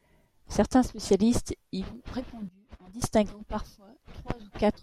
Certains spécialistes y ont répondu en distinguant parfois trois ou quatre